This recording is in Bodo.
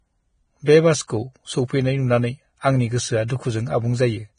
बे बासखौ सौफैनाय नुनानै आंनि गोसोआ दुखुजों आबुं जायो।